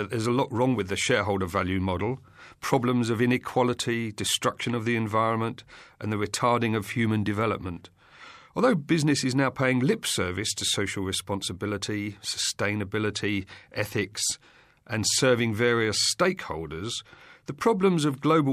that there's a lot wrong with the shareholder value model problems of inequality, destruction of the environment, and the retarding of human development. Although business is now paying lip service to social responsibility, sustainability, ethics, and serving various stakeholders, the problems of global